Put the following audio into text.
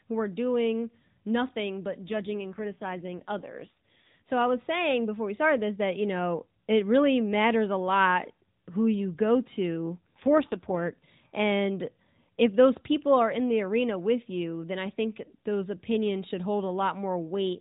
who are doing nothing but judging and criticizing others. So I was saying before we started this that, you know, it really matters a lot who you go to for support. And if those people are in the arena with you, then I think those opinions should hold a lot more weight